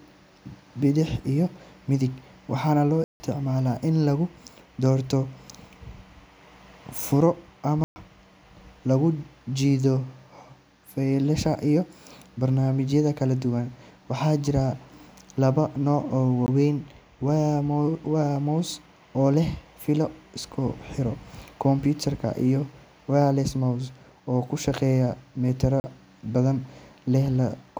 bidix iyo midig, waxaana loo isticmaalaa in lagu doorto, lagu furo, ama lagu jiido faylasha iyo barnaamijyada kala duwan. Waxaa jira laba nooc oo waaweyn: wired mouse oo leh fiilo isku xirta computer, iyo wireless mouse oo ku shaqeeya batteri oo xidhiidhka la leh